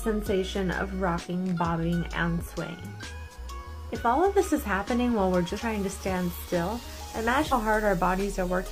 sensation of rocking, bobbing, and swaying. If all of this is happening while we're just trying to stand still, imagine how hard our bodies are working